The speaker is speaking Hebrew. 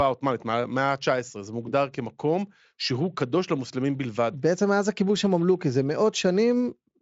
העות'מאנית, מהמאה ה-19. זה מוגדר כמקום שהוא קדוש למוסלמים בלבד. בעצם מאז הכיבוש הממלוכי, זה מאות שנים